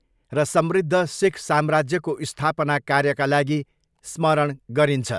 र समृद्ध सिख साम्राज्यको स्थापना कार्यका लागि स्मरण गरिन्छ।